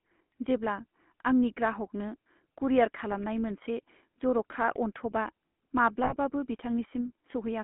जेब्ला आंनि ग्राहकनो कुरियार खालामनाय मोनसे जर'खा अनथोबआ माब्लाबाबो बिथांनिसिम सौहैयाखैमोन।